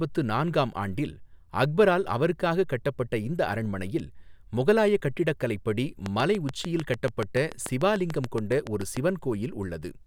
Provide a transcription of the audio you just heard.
எழுபத்து நான்கு ஆம் ஆண்டில் அக்பரால் அவருக்காக கட்டப்பட்ட இந்த அரண்மனையில் முகலாய கட்டிடக்கலைப் படி மலை உச்சியில் கட்டப்பட்ட சிவா லிங்கம் கொண்ட ஒரு சிவன் கோயில் உள்ளது.